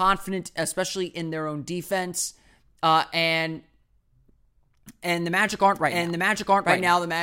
confident, especially in their own defense, uh, and and the Magic aren't right now. Right now, the